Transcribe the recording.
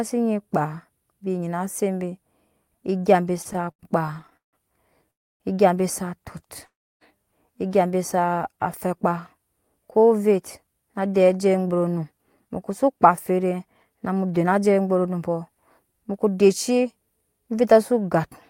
se nyi kpaa bi nyi se be egya be sa kpa egya be sa tot egya be fekpa ko ovep na den ajei gburunum mukose kpaa feram na den ajei gburunumpɔ muko de ci oveto ko so gat